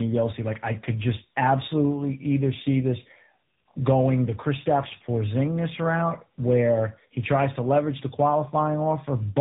you, Yossi, like I could just absolutely either see this going the Kristaps Porzingis route, where he tries to leverage the qualifying offer,